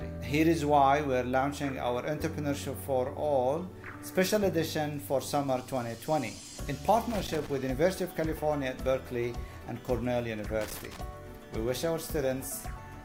Here is why we're launching our Entrepreneurship for All special edition for summer 2020 in partnership with University of California at Berkeley and Cornell University. We wish our students